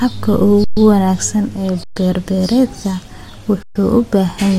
Habka ugu wanaagsan ee beer-beereedka wuxuu u baahan